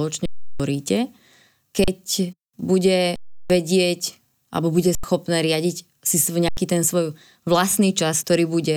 spoločne vytvoríte, keď bude vedieť alebo bude schopné riadiť si nejaký ten svoj vlastný čas, ktorý bude